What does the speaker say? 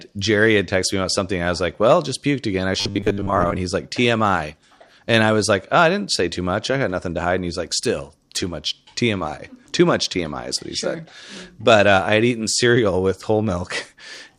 Jerry had texted me about something, I was like, "Well, just puked again. I should be good tomorrow." And he's like, "TMI," and I was like, oh, "I didn't say too much. I had nothing to hide." And he's like, "Still too much TMI. Too much TMI is what he sure. said." But uh, I had eaten cereal with whole milk,